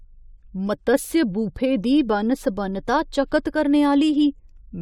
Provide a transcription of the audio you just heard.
मत्स्य buffet दी बन्न सबन्नता चकत करने आह्‌ली ही!